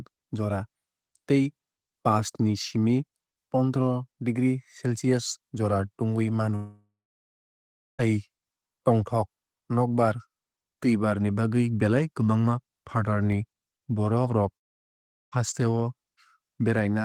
jora tei pash ni simi pondoroh degree celcius jora tungui mano. hai tongthok nokbar twuibar ni bagwui belai kwbangma fatar ni borok rok hasteo beraina